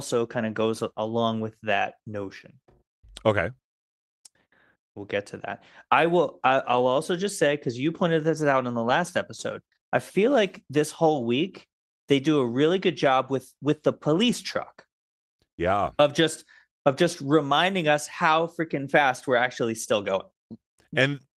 also kind of goes along with that notion. Okay. We'll get to that. I will I, I'll also just say cuz you pointed this out in the last episode. I feel like this whole week they do a really good job with with the police truck. Yeah. Of just of just reminding us how freaking fast we're actually still going. And